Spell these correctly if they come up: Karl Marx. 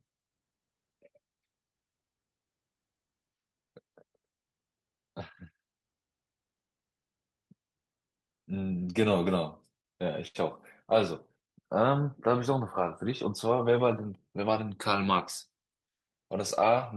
Mm, Genau, genau. Ja, ich auch. Also, ähm, da habe ich auch eine Frage für dich. Und zwar, wer war denn, wer war denn Karl Marx? War das A, ein